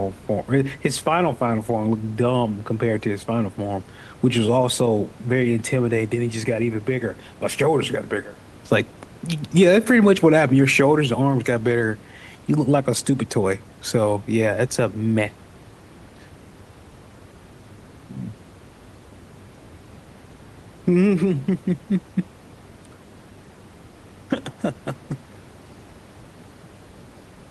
form. His final final form looked dumb compared to his final form, which was also very intimidating. Then he just got even bigger. My shoulders got bigger. It's like, yeah, that's pretty much what happened. Your shoulders and arms got bigger. You look like a stupid toy. So yeah, it's a meh.